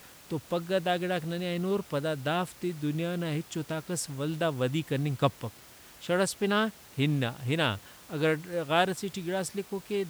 تو پھگہ دا گڑاک ننے آ ہنور پدا دافتے دنیا نا ہچو طاقس ولدا ودی کننگ کپک۔ شڑ ئس پنا ہنا ہنا اگر غار ئسے ٹی گڑاس لکھوکے